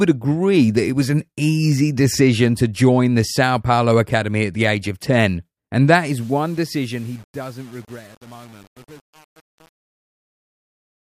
would agree that it was an easy decision to join the Sao Paulo Academy at the age of 10. And that is one decision he doesn't regret at the moment because after nine successful years